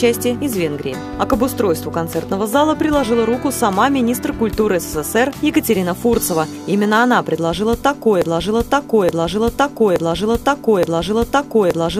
части из Венгрии. А к обустройству концертного зала приложила руку сама министр культуры СССР Екатерина Фурцева. Именно она предложила такое